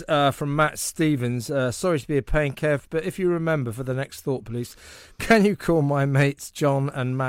uh, from Matt Stevens. Uh, sorry to be a pain, Kev, but if you remember for the next Thought Police, can you call my mates John and